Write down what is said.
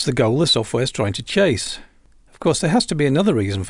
the goal the software is trying to chase. Of course, there has to be another reason for